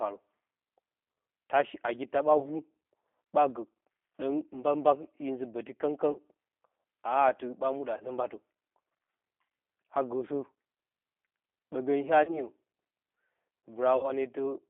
kaary, ta shi nagi ta ɓa ɓagə ɗəng mbak mbak i, zɨ ɓəti kəng kəng aa ati ɓa muɗə azə mbatə, agəsə ɓəgən hya vɨra wanetə